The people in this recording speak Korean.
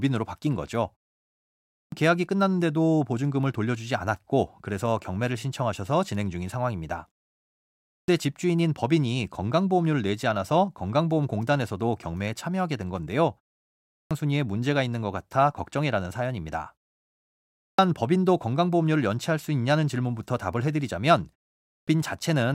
법인으로 바뀐 거죠. 계약이 끝났는데도 보증금을 돌려주지 않았고 그래서 경매를 신청하셔서 진행 중인 상황입니다. 그런데 집주인인 법인이 건강보험료를 내지 않아서 건강보험공단에서도 경매에 참여하게 된 건데요. 순위에 문제가 있는 것 같아 걱정이라는 사연입니다. 아, 일단 법인도 건강보험료를 연체할 수 있냐는 질문부터 답을 해드리자면 법인 자체는